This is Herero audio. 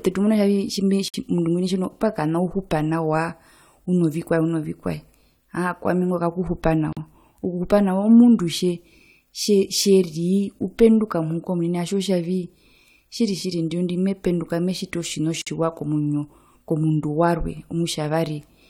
ete tumuna kutjavii tjimbe tjimbinoo omundu ngwina tjeno mbwae kana uhupa nawa uno vikwae uno vikwae aa kwami ngo kakuhupa nawa okuhupa nawa omundu tje tje tjerii upenduka muhukomunene atjiwa kutjavii tjiri tjiri ndinondi mependuka metjiti otjina otjiwa komwinyo komundu warwe omutjavari